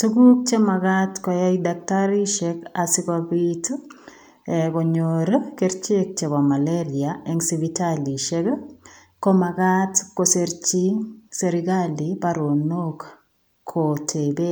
Tuguuk che magaat koyai dakitariisheek asikobiit ii konyoor ii kercheek chebo malaria eng sipitalishek ii komagaat kosirjiin serikali baronook kotebee